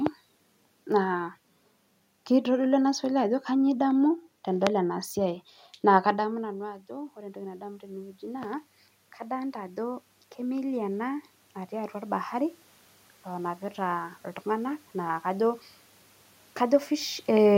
naa keitodolu ena swali ajo kanyoo idamu tenidol ena siai. Naa ore entoki nadamu nanu naa kadolita ajo kemeli ena natii atwa orbahari onapita iltung'anak naa kajo, kajo esiai